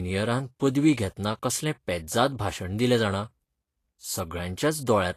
सिनीयरान पदवी घेतना कसलें पेज्जाद भाशण दिलें जाणा, सगळ्यांच्याच दोळ्यांतल्यान